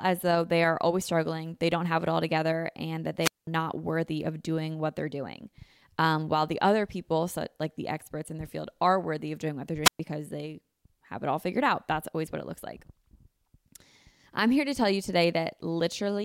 as though they are always struggling, they don't have it all together, and that they not worthy of doing what they're doing. Um, while the other people, so like the experts in their field, are worthy of doing what they're doing because they have it all figured out. That's always what it looks like. I'm here to tell you today that literally